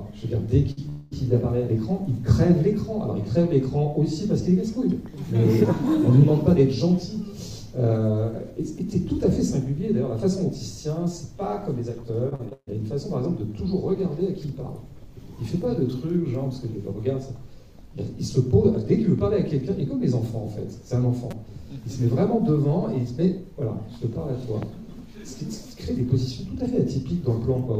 Je veux dire, qu'il, apparaît à l'écran, il crève l'écran. Alors, il crève l'écran aussi parce qu'il est casse Mais on ne lui demande pas d'être gentil. Euh, et, c'est tout à fait singulier, d'ailleurs, la façon dont il se tient, c'est pas comme les acteurs. Il a, une façon, par exemple, de toujours regarder à qui il parle. Il fait pas de trucs, genre, parce que regarde, ça. il se pose, dès qu'il veut parler à quelqu'un, il est comme les enfants, en fait. C'est un enfant. Il se met vraiment devant et il se met, voilà, je te parle à toi ce qui crée des positions tout à fait atypiques dans le plan.